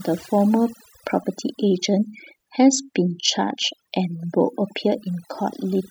the former property agent has been charged and will appear in court later